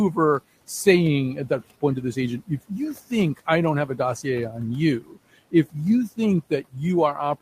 Hoover saying at that point to this agent, if you think I don't have a dossier on you, if you think that you are